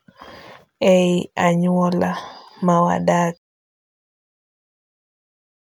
ei anyuola ma wadakie.